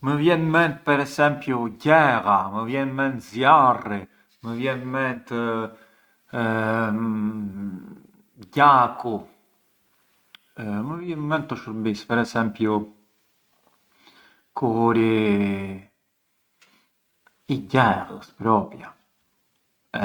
më shumë qent, përçë qent jan më affettuosi, të duan më mirë, të ftojën më… ngë e di na të duan mirë ma sicuramenti te ftojën më shumë përçë kërkojën karicjen, tundjën bishtin, të qeshjën, kan gazin, inveci maçet skurseni nga je o ngë je për ata ë paraç, allura u votar qent.